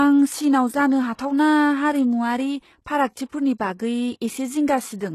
आं चिनआव जानो हाथावना हारिमुआरि फारागथिफोरनि बागै एसे जिंगा सिदों।